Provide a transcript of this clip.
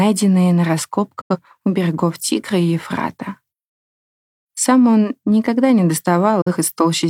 найденные на раскопках у берегов Тигра и Ефрата. Сам он никогда не доставал их из толщи